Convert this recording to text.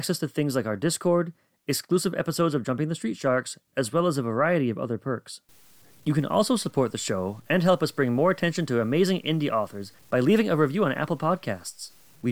access to things like our Discord, exclusive episodes of Jumping the Street Sharks, as well as a variety of other perks. You can also support the show and help us bring more attention to amazing indie authors by leaving a review on Apple Podcasts. We